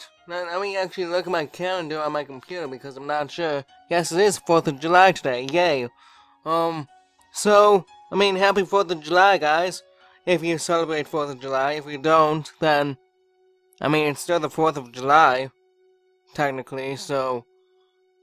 let me actually look at my calendar on my computer because I'm not sure. Yes, it is 4th of July today, yay. Um, so, I mean, happy 4th of July, guys if you celebrate 4th of July. If you don't, then, I mean, it's still the 4th of July, technically, so